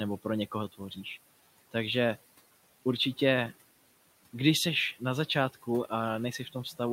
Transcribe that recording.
nebo pro někoho tvoříš. Takže určitě když seš na začátku a nejsi v tom stavu,